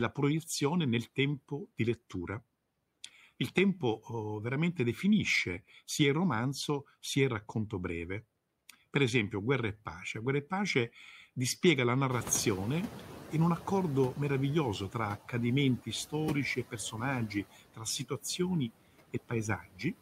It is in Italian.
la proiezione nel tempo di lettura. Il tempo oh, veramente definisce sia il romanzo sia il racconto breve. Per esempio, Guerra e Pace. Guerra e Pace dispiega la narrazione in un accordo meraviglioso tra accadimenti storici e personaggi, tra situazioni e paesaggi,